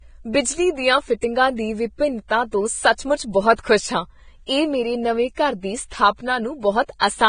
ਬਿਜਲੀ ਦੀਆਂ ਫਿਟਿੰਗਾਂ ਦੀ ਵਿਭਿੰਨਤਾ ਤੋਂ ਸੱਚਮੁੱਚ ਬਹੁਤ ਖੁਸ਼ ਹਾਂ। ਇਹ ਮੇਰੇ ਨਵੇਂ ਘਰ ਦੀ ਸਥਾਪਨਾ ਨੂੰ ਬਹੁਤ ਅਸਾਨ